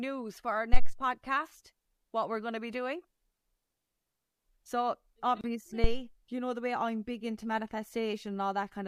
news for our next podcast what we're going to be doing. So obviously, you know the way I'm big into manifestation and all that kind